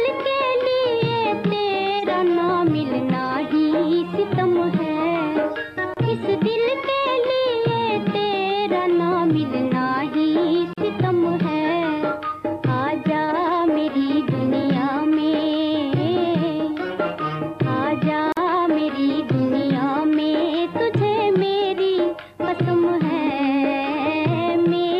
मिलना ही सितम है आजा मेरी दुनिया में आजा मेरी दुनिया में